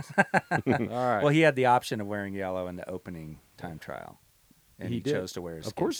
all right. Well, he had the option of wearing yellow in the opening time trial and he, he chose to wear his. Of course